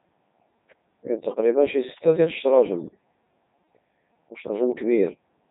تقريبا شي ستة ديال الشراجم او شرجم كبير